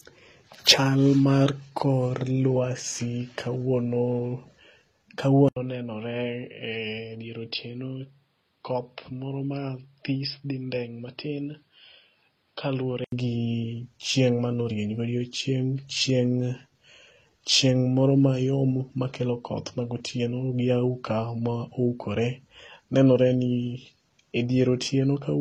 Chal mar kor lwasi kawuono nenore edier otieno, koth moro mathis dhi ndeng' matin, kaluore gi chieng' mano rieny godichieng' chieng moro mayong makelo koth magotieno gi auka ma oukore. Nenoreni edier otieno